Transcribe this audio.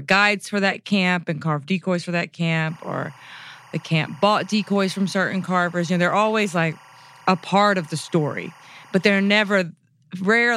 guides for that camp and carved decoys for that camp, or the camp bought decoys from certain carvers. You know, they're always like a part of the story, but they're never, rarely